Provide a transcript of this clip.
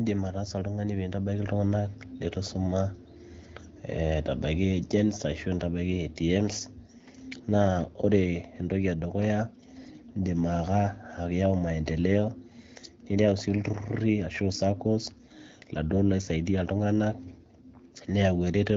nindim ataasa oltung'ani piintabaiki iltung'anak letu isuma eh aitabaiki agents ashu intabaiki ATMS naa ore entoki edukuya indim ake ayau maendeleo niyau sii ilturruri ashu saccos laduo loisaidia iltung'anak neyau eretoto